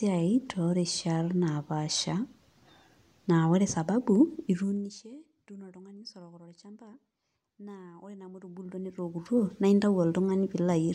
siai toorishat napaasha naa ore sababu ituunishe, ituuno oltung'ani isoroko tolchamba naa ore naa amu etubulutua netookutuo naa aintayu oltung'ani piilo ayierr